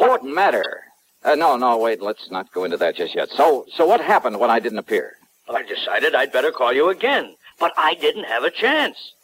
important. matter? Uh, no, no, wait, let's not go into that just yet. So, so what happened when I didn't appear? I decided I'd better call you again, but I didn't have a chance.